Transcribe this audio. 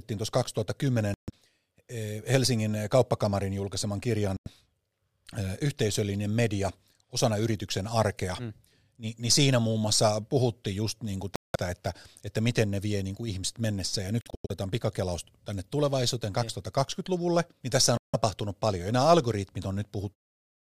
tuossa 2010 Eh, Helsingin eh, kauppakamarin julkaiseman kirjan eh, Yhteisöllinen media osana yrityksen arkea, mm. niin, niin siinä muun muassa puhuttiin just niin kuin tästä, että, että miten ne vie niin kuin ihmiset mennessä. Ja nyt kun otetaan pikakelaus tänne tulevaisuuteen 2020-luvulle, niin. niin tässä tapahtunut paljon. Ja nämä algoritmit on nyt puhuttanut ihmisiä.